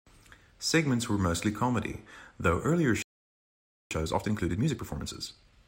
Segments were mostly comedy, though earlier shows often included music performances.